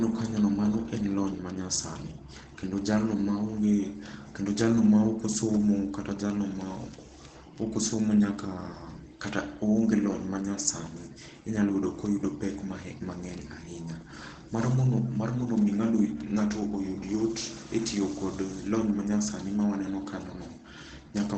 kanyono mano en lony manyasani kendo jalno ma ok osomo kata jalno mosomo nyaka kata oonge lony manyasani, inyalo yudo koyudo pek mang'eny ahinya. Mar mondo mi ng'ato oyud yot mar tiyo hgi lony manyasani ma wane o kanyono, nyaka